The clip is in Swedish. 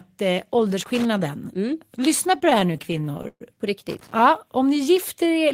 att äh, åldersskillnaden. Mm. Lyssna på det här nu kvinnor. På riktigt. Ja, om ni gifter er